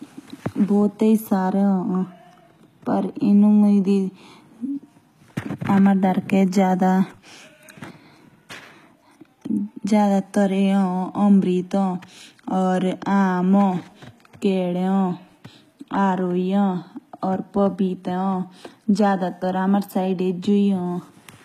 बहुत ही सारे ए। मुझ सबसे ज्यादा हमारे अंधेरे में अमृत ए।